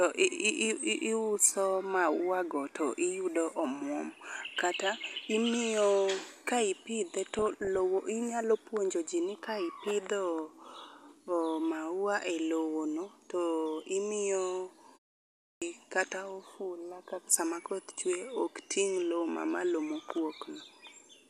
iuso mauwago to iyudo omuom. Kata imiyo ka ipidhe to lowo inyalo puonjoji ni ka ipidhe mauwa e lowono to imiyo kata oula sama koth chwe, ok ting' lowo mamalo mokwokno.